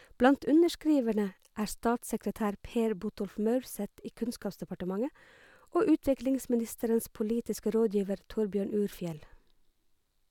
Blant underskriverne er statssekretær Per Botolf Maurseth i Kunnskapsdepartementet og utviklingsministerens politiske rådgiver Torbjørn Urfjell.